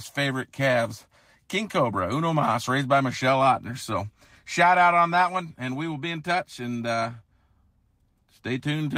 favorite calves, King Cobra Unomas, raised by Michelle Otter. So shout out on that one, and we will be in touch and Stay tuned to